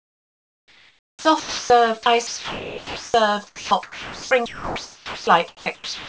Soft serve ice cream is served topped with sprinkles for a slight extra